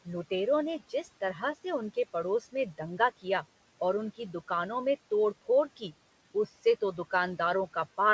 लुटेरों ने जिस तरह से उनके पड़ोस में दंगा किया और उनकी दुकानों में तोड़फोड़ की उससे तो दुकानदारों का पारा